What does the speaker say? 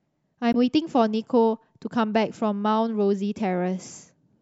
I'm waiting for Nichol to come back from Mount Rosie Terrace